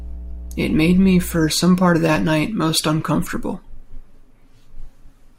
It made me for some part of that night most uncomfortable.